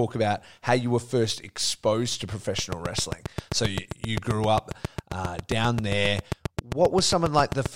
talk about how you were first exposed to professional wrestling. So you, you grew up uh, down there. What was some of like the